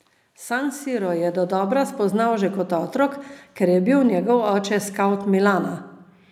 San Siro je dodobra spoznal že kot otrok, ker je bil njegov oče skavt Milana.